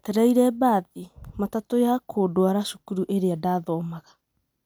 Ndetereire mbathi (matatũ) ya kũndwara cukuru ĩrĩa ndaathomaga.